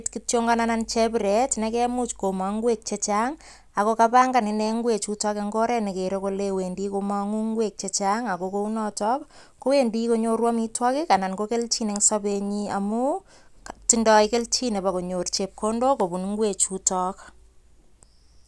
kityongon anan chepiret nekemuch komong' ngwek chechang' akokapangan ine ngwechu eng oret netoku kole Wendi komong'u ngwek chechang ako kou noto kowendi konyoru omitwokik anan ko keljin eng sobenyi amu tindoi keljin nebo konyor chepkondok kobun ngwe chuto